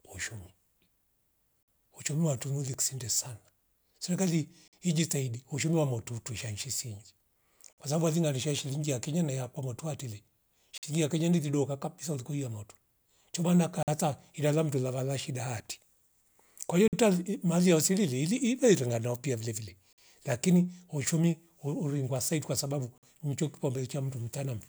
Ushumi uchumi watulu tunuli ksinda sana serikali ijitahidi ushumi wa motutu ishansi sinyo kwasabu warinari shai shilingi ya kenya na yakwa mutwa tile shilingi ya kenya ni vidoka kabsia hurukui ya motu, chobana kaata iraramle ndwelava lavala shida hati kwa hiyo tali mali ya wasiri liili ivef finganaupia vilevile lakini ushumi uri- uringwasai tuka sababu mchuk kwamberu chamtu mtu mtana mtui